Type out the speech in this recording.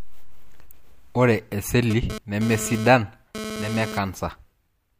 ore eseli lemesidan neme canser,